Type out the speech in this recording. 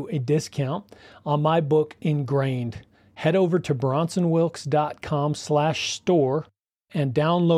a discount on my book Ingrained. Head over to slash store and download